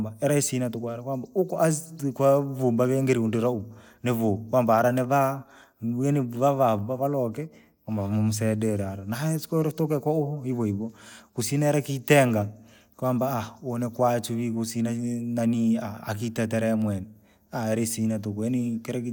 iraisina tuku yare kwamba ukuazi ndrikwa vumba vingi indilaumu nivuu. Kwamba aranivaa, nini vava valoke, kwamba unisaidira hara, na isiko utokee kwa uhue hivyohivyo, kusina era kitengaa. Kwamba une haa kwachwivii usina ni- nani akitetere mwene alisina tuku yani kire